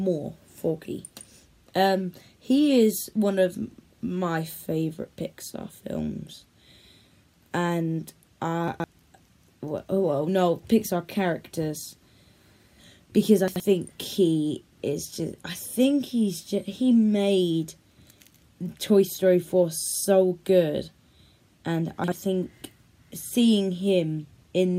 more Forky. Um, he is one of my favorite Pixar films, and I, well, oh no, Pixar characters, because I think he is just I think he's just he made Toy Story 4 so good, and I think seeing him in